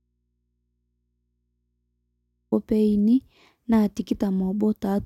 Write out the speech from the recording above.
pee eini naa 21 tiatwa